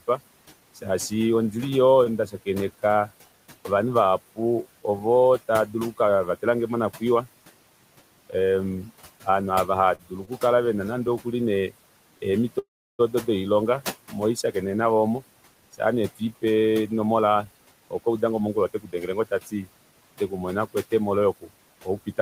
opapa shaashi ondili yoo ndashakeneka ovanhu vahapu ovo tava dulu okuka vatelange monakwiiwa ovanhu ava haadulu okukala vena nande eemito doilonga omo handi shakene navo omo shaane twiipe eenomola ohokauda ngoo mongula teku dengele ongodi tati ndeku monenako etemo loye oku oupitako